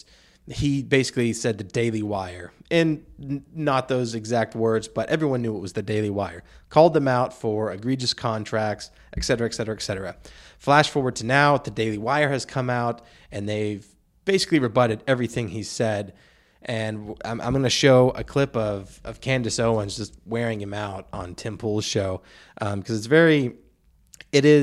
he basically said the Daily Wire, and not those exact words, but everyone knew it was the Daily Wire. Called them out for egregious contracts, et cetera, et cetera, et cetera. Flash forward to now, the Daily Wire has come out, and they've basically rebutted everything he said. And I'm, I'm going to show a clip of, of Candace Owens just wearing him out on Tim Pool's show because um, it's very, it